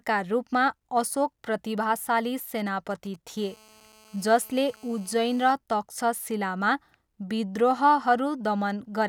रूपमा, अशोक प्रतिभाशाली सेनापति थिए जसले उज्जैन र तक्षशिलामा विद्रोहहरू दमन